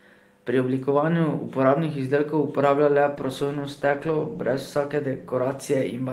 Pri oblikovanju uporabnih izdelkov uporablja le prosojno steklo, brez vsake dekoracije in